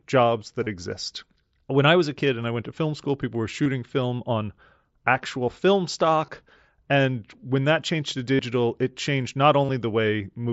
jobs that exist. When I was a kid and I went to film school, people were shooting film on actual film stock and when that changed to digital, it changed not only the way movies